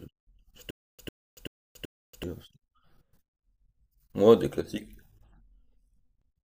c'était Moi, des classiques.